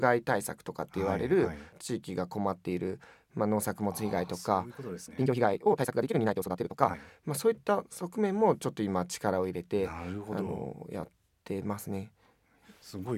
害対策とかって言われる地域が困っている、はいはいまあ、農作物被害とか、ね、林業被害を対策ができる担い手を育てるとか、はい、まあ、そういった側面もちょっと今力を入れてあのやってますね。すご